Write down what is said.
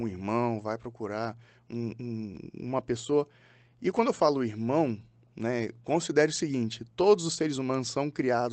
irmão, vai procurar um, um, uma pessoa. E quando eu falo irmão, né, considere o seguinte: todos os seres humanos são criados